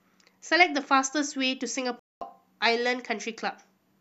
select the fastest way to Singapore Island Country Club